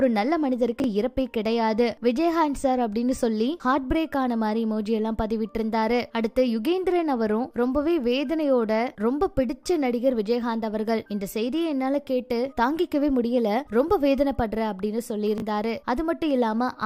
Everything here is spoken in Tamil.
ஒரு நல்ல மனிதருக்கு இறப்பே கிடையாது விஜயகாந்த் சார் அப்படின்னு சொல்லி ஹார்ட் பிரேக் ஆன மாதிரி இமோஜி எல்லாம் பதிவிட்டிருந்தாரு அடுத்து யுகேந்திரன் அவரும் ரொம்பவே வேதனையோட ரொம்ப பிடிச்ச நடிகர் விஜயகாந்த் அவர்கள் இந்த செய்தியை என்னால கேட்டு தாங்கிக்கவே முடியல ரொம்ப வேதனைப்படுற அப்படின்னு சொல்லியிருந்தாரு அது மட்டும் இல்லாம